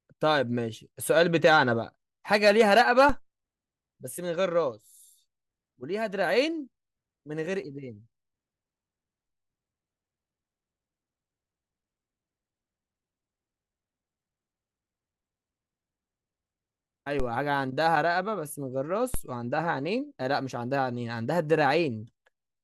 طيب ماشي السؤال بتاعنا بقى حاجه ليها رقبه بس من غير راس وليها دراعين من غير ايدين ايوه حاجه عندها رقبه بس من غير راس وعندها عينين آه لا مش عندها عينين عندها دراعين